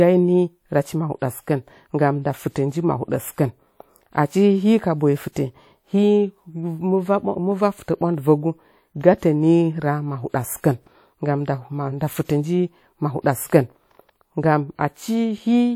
gaini rachi ma huɗa sɨkən nggam nda fɨtə nji mahuɗa sɨkən achi hii-hii ka boye fɨtə hii mɨ va fɨtə ɓwandɨvəgu gatəni raa mahuda sɨkən, nggan nda fɨtə nji mahuɗa sɨkru achi hii ka boye fɨtə, hii mɨ-mɨ va mɨva fɨtə “ɓwa ɓwandɨvəgu” gatənaii raa mahuɗa sɨkən nggan nda mahuɗa nda fɨtə nji mahuɗa sɨkən, nggamu adi “hii